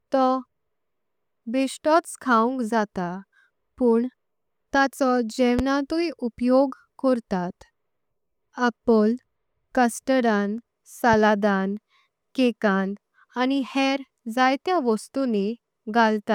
बेशोतोच। खाऊँक जात पं ताको जेवणांतुई उपयोग कर्तात आपोळ। कस्टर्डांत, सलाडांत, केकलां, आनी हेर जायत्या। वस्तूनी घालतात